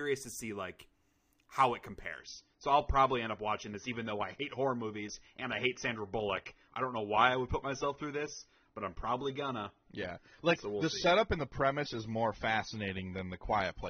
curious to see like how it compares. So I'll probably end up watching this, even though I hate horror movies and I hate Sandra Bullock. I don't know why I would put myself through this, but I'm probably gonna. Yeah, like so we'll the see. setup and the premise is more fascinating than the Quiet